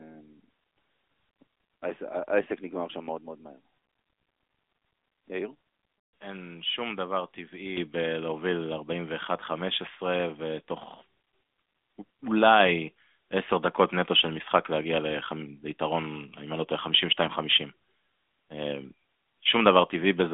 אה, העסק, נגמר שם מאוד מאוד מהר. יאיר? אין שום דבר טבעי בלהוביל 41-15, ותוך אולי 10 דקות נטו של משחק להגיע ליתרון, אם אני לא טועה, 52-50. שום דבר טבעי בזה,